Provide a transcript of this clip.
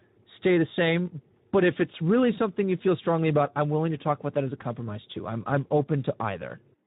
stay the same. But if it's really something you feel strongly about, I'm willing to talk about that as a compromise too. I'm I'm open to either.